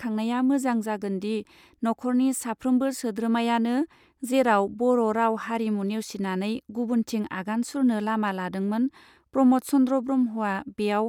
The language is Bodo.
रायकांगनया म्वजांग जागोनदि ना खरनि साफ्रोमबो सोद्रोमायानो जेराव बर राव हारिमु नेवसिनानै गुबुनथिं आगान सुरनो लामा लादोंमोन प्रम द चन्द्र ब्रहमआ बेयाव